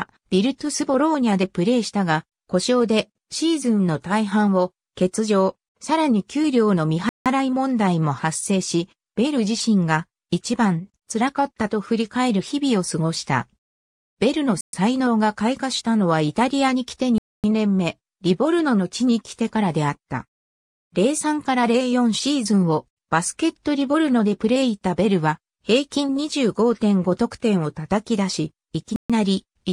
ビルトゥス・ボローニャでプレーしたが、故障でシーズンの大半を欠場、さらに給料の未払い問題も発生し、ベル自身が一番辛かったと振り返る日々を過ごした。ベルの才能が開花したのはイタリアに来て2年目、リボルノの地に来てからであった。03から04シーズンをバスケットリボルノでプレーいたベルは平均25.5得点を叩き出し、いきなりイ